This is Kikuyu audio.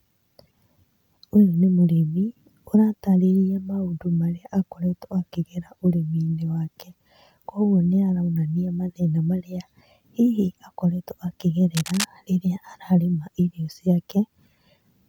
Ũyũ nĩ mũrĩmi, ũratarĩria maũndũ marĩa akoretwo akĩgera ũrĩmi-inĩ wake. Koguo nĩ aronania mathĩna marĩa hihi akoretwo akĩgerera rĩrĩa ararĩma irio ciake,